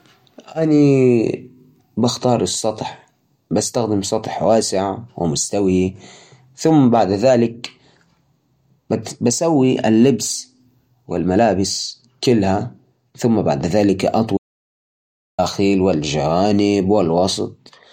عشان تطوي الملابس بشكل صحيح أول شيء حط القطعة على سطح مستوي بعدين خذ الجانب الأيمن واطويه نحو المنتصف وسوي نفس الشي مع الجانب اليسار بعدين إطويها من الأسفل لفوق إذا كانت التيشيرت بقدر تطوي داخل كده تضمن إنها